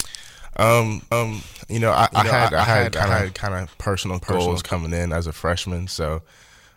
um you know, I, I had I had kind of personal goals coming in as a freshman, so